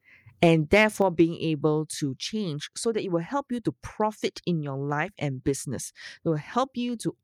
and therefore being able to change so that it will help you to profit in your life and business. It will help you to